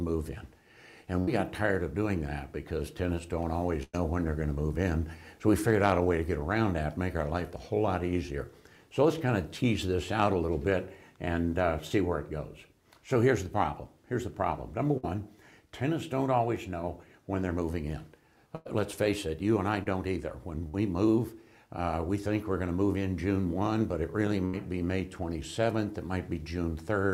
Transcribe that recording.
move in. And we got tired of doing that because tenants don't always know when they're going to move in. So we figured out a way to get around that, make our life a whole lot easier. So let's kind of tease this out a little bit and uh, see where it goes. So here's the problem. Here's the problem. Number one, tenants don't always know when they're moving in. Uh, let's face it, you and I don't either. When we move, uh, we think we're going to move in June 1, but it really might be May 27th, it might be June 3rd.